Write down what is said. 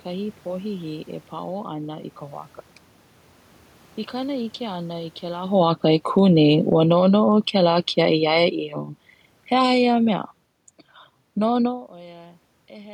kahi pohihihi e paʻaomo ana i ka hoʻoaka, I kana ʻike ana i kela hoʻaka e ku nei, ua noʻonoʻo kela kiaʻi ia ia iho he aha ia mea, noʻonoʻo ʻo ia e